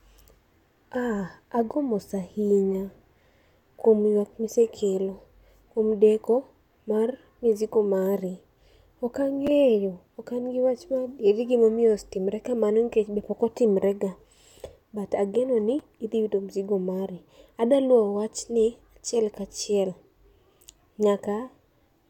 ah, ago mos ahinya kuom wuoth misekelo, kuom deko mar misigo mari. Okang'eyo, okan wach mar gimomiyo otimre kamano nikech be pokotimre ga. But ageno ni idhi yudo mzigo mari, adaluwo wach ni achiel kachiel nyaka